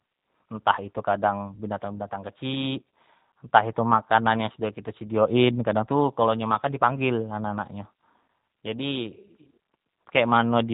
entah itu kadang binatang-binatang kecik, entah itu makanan yang sudah kito sedioin, kadang tu kalo nyo makan tu dipanggil anak-anak nyo, jadi kekmano